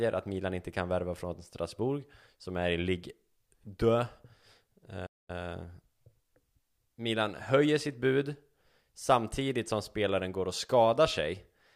att Milan inte kan värva från Strasbourg som är i Ligue 2. Milan höjer sitt bud samtidigt som spelaren går och skadar sig